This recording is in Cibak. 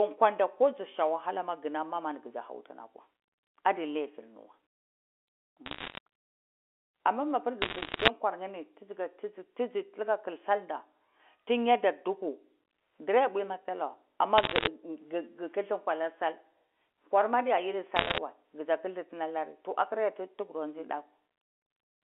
to kwanda ko dzi sawahala ma ginam mama ni ma gi dzo havtini atawa adi layiniwae adna apir gi bincike kwarnheh ni ti dzi luka kib sal nda tin nyadar duku dora mpwi matsalawai ama gheh kdzi nkwa alasal nkwar ma adiya yidi salar wai gheh dza kdzi kilda tini alan ta akiraya tigira nzzai doteu